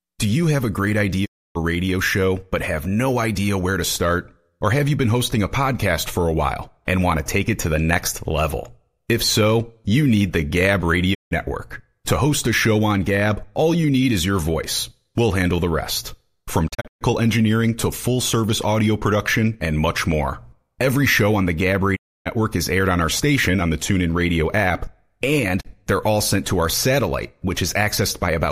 Do you have a great idea a radio show but have no idea where to start? Or have you been hosting a podcast for a while and want to take it to the next level? If so, you need the Gab Radio Network. To host a show on Gab, all you need is your voice. We'll handle the rest. From technical engineering to full service audio production and much more. Every show on the Gab Radio Network is aired on our station on the TuneIn Radio app and they're all sent to our satellite, which is accessed by about